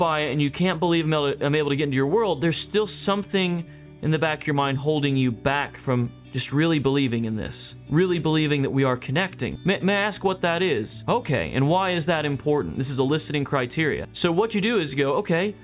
by it and you can't believe I'm able, to, I'm able to get into your world, there's still something in the back of your mind holding you back from just really believing in this, really believing that we are connecting. May, may, I ask what that is? Okay, and why is that important? This is a listening criteria. So what you do is you go, okay,